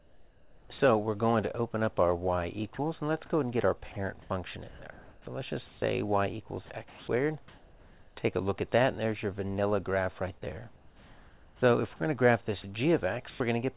So we're going to open up our y equals, and let's go and get our parent function in there. So let's just say y equals x squared. Take a look at that, and there's your vanilla graph right there. So if we're going to graph this g of x, we're going to get